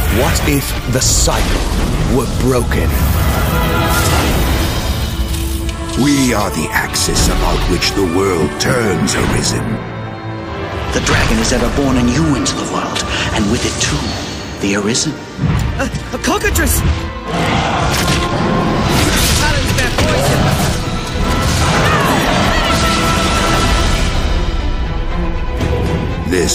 What if the cycle were broken? We are the axis about which the world turns, Arisen. The dragon is ever born anew into the world, and with it too, the Arisen. A, uh, a cockatrice! This